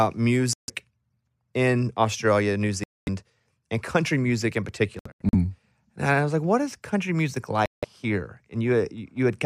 music in Australia, New Zealand, and country music in particular. Mm. And I was like, what is country music like here? And you you had